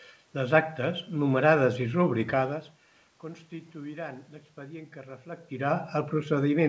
Les actes, numerades i rubricades constituiran l'expedient que reflectirà el procediment